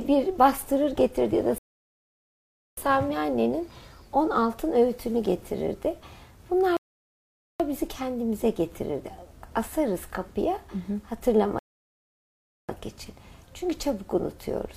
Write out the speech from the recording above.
bir bastırır getirdi ya da Sami annenin on altın öğütünü getirirdi. Bunlar bizi kendimize getirirdi. Asarız kapıya hı hı. hatırlamak için. Çünkü çabuk unutuyoruz.